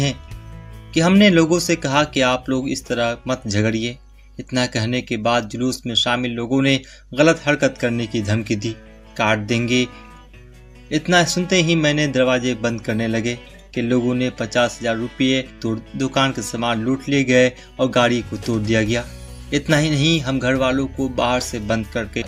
हैं कि हमने लोगों से कहा कि आप लोग इस तरह मत झगड़िए इतना कहने के बाद जुलूस में शामिल लोगों ने गलत हरकत करने की धमकी दी काट देंगे इतना सुनते ही मैंने दरवाजे बंद करने लगे कि लोगों ने पचास हजार रुपये तोड़ दुकान के सामान लूट लिए गए और गाड़ी को तोड़ दिया गया इतना ही नहीं हम घर वालों को बाहर से बंद करके